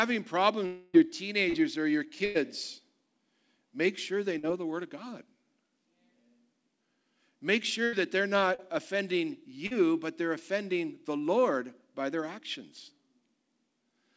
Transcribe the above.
having problems your teenagers or your kids, make sure they know the Word of God. Make sure that they're not offending you, but they're offending the Lord by their actions.